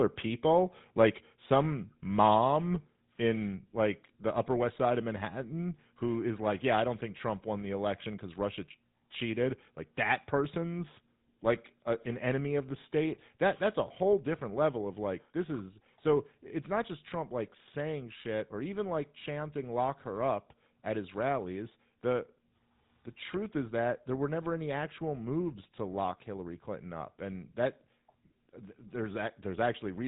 people, like some mom in like the Upper West Side of Manhattan who is like, yeah, I don't think Trump won the election because Russia ch- cheated. Like that person's like a, an enemy of the state that that's a whole different level of like this is so it's not just trump like saying shit or even like chanting lock her up at his rallies the the truth is that there were never any actual moves to lock hillary clinton up and that there's there's actually